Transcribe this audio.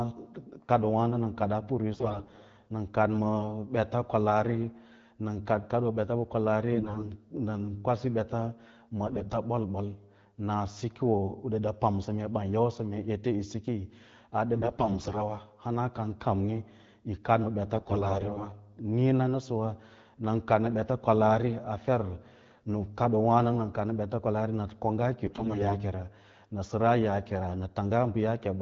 kadoowairo nən kaɗaa put risiwa nən kəd ma ɓets kwalaari nən kar kaɗ ɓeta kwalaari nən kwasi ɓeta ɓol ɓol, naa sikoo a ɗəɗa pamsə mee kam ete yi siki a ɗəɗa pamsərawa hana kan kamni yi kad ma ɓeta kwəaariwa niĩna nəsə wa nən kd ma ɓeta kwalaari a fer kadoowâno nən kaɗma ma ɓeta kwalaari nə kongga kito ma yaakera nə səraa yaake ra nə tanggaa bə yaake